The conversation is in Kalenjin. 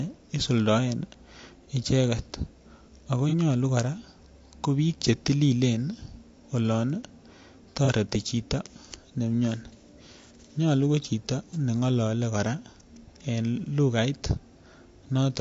neisuldaen icheket akonyolu kora ko biik chetililen olon toreti chito neimioni nyolu ko chito nengolole kora eng lugait noton